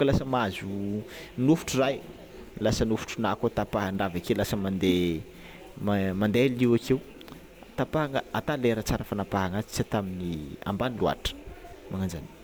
lasa mahazo nofotra raha igny lasa nofotranao ko tapahanandraha avekeo lasa mande mande lio akeo tapahagna ata lera tsara fanapahagna azy tsy atao amin'ny ambany loatra magnanjany.